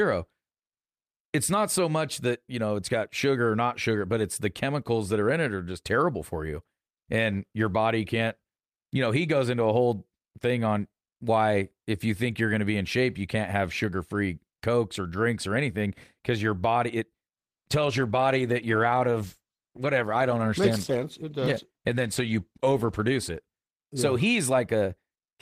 Zero. It's not so much that you know it's got sugar or not sugar, but it's the chemicals that are in it are just terrible for you, and your body can't you know, he goes into a whole thing on why if you think you're going to be in shape, you can't have sugar-free cokes or drinks or anything because your body it tells your body that you're out of whatever. I don't understand. Makes sense. It does. Yeah. And then so you overproduce it. Yeah. So he's like a